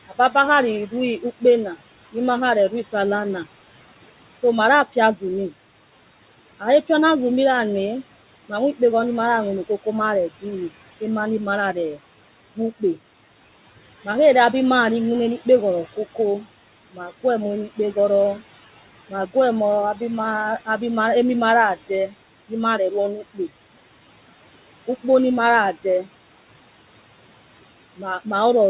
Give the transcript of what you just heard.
nabayo khali lo ukphe na. nabakhọhw. sallanna so maya, fwa azumi. akha fluo na azumi lana. mamuo egekpeholor nima. yoha munokoko. makuellabi inaholo muno la ccolco magueme eni ekpokolor, maguomor emi ma yade nimaagarr lou unh kph nima rade maubo.